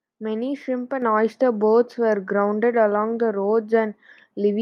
Many shrimp and oyster boats were grounded along the roads and levees